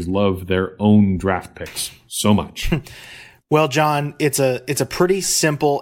love their own draft picks so much? well, John, it's a it's a pretty simple